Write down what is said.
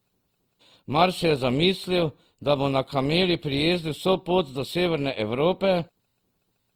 Mar si je zamislil, da bo na kameli prejezdil vso pot do severne Evrope?